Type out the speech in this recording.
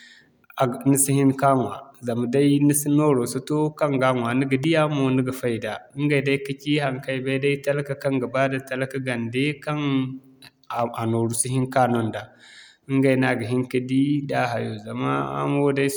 a ga ni si hin kaa ɲwa toh day nisi nooro si to kaŋ gaa ɲwa. Ni ga diya mo ni ga fayda ɲgay day kaci haŋkaŋ ay bay day talka kaŋ ga ba da talka gande kaŋ a nooru si hin ka no nda. Ɲgay no a ga hin ka di, da a hayo zama hamo day